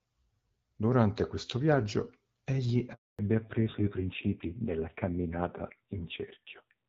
Durante questo viaggio egli avrebbe appreso i principi della Camminata in Cerchio.